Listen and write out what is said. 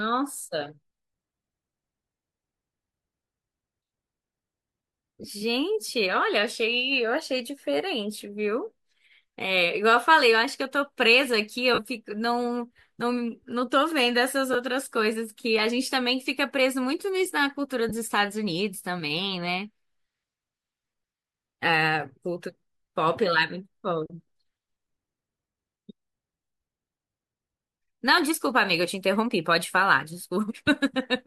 Nossa, gente, olha, achei, eu achei diferente, viu? É, igual eu falei, eu acho que eu tô presa aqui, eu fico, não, não, não tô vendo essas outras coisas que a gente também fica preso muito nisso na cultura dos Estados Unidos também, né? A cultura pop lá é muito forte. Não, desculpa, amiga, eu te interrompi, pode falar,